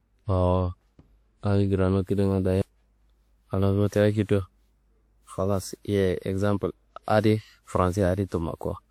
awo adi krano kidanga dayia. Halas wote akediro, halas yeyi egzampul adi fransea adi tuma ko.